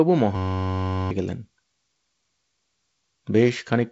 গেলেন বেশ খানিক্ষণ